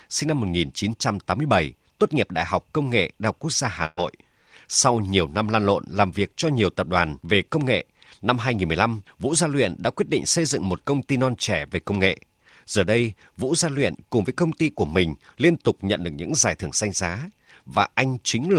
sinh năm 1987, tốt nghiệp Đại học Công nghệ Đại học Quốc gia Hà Nội. Sau nhiều năm lan lộn làm việc cho nhiều tập đoàn về công nghệ, năm 2015, Vũ Gia Luyện đã quyết định xây dựng một công ty non trẻ về công nghệ. Giờ đây, Vũ Gia Luyện cùng với công ty của mình liên tục nhận được những giải thưởng danh giá, và anh chính là